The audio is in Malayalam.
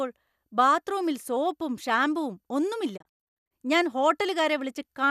ബാത്റൂമിൽ സോപ്പും ഷാമ്പുവും ഒന്നും ഇല്ല. ഞാൻ ഹോട്ടലുകാരെ വിളിച്ച്